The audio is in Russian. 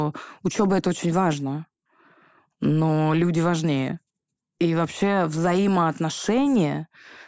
учеба это очень важно, но люди важнее. И вообще взаимоотношения